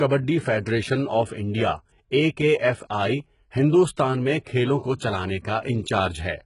Kabaddi federation of India A K F I Hindustan میں کھیلوں کو چلانے کا انچارج ہے.